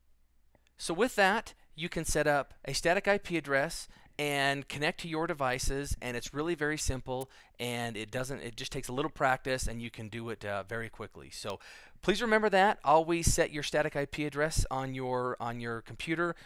So with that, you can set up a static IP address and connect to your devices and it's really very simple and it doesn't it just takes a little practice and you can do it uh, very quickly so please remember that always set your static IP address on your on your computer